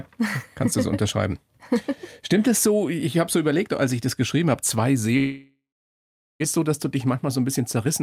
kannst du es unterschreiben. Stimmt es so, ich habe so überlegt, als ich das geschrieben habe, zwei Seelen es so, dass du dich manchmal so ein bisschen zerrissen